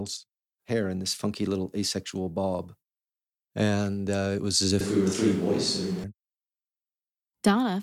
girls. Hair in this funky little asexual bob. And uh, it was as if we were three boys sitting there. Donna